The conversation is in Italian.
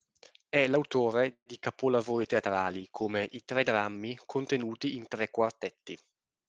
È l'autore di capolavori teatrali come i tre drammi contenuti in "Tre quartetti".